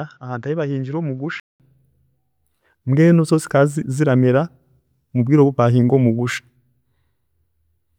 ahantu ahu bahingire omugusha, mbwenu zo zikazi ziramera mubwiire obu bahingire omugusha,